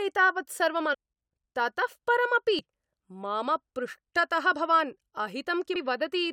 एतावत् सर्वम् ततः परमपि मम पृष्ठतः भवान् अहितं किमपि वदति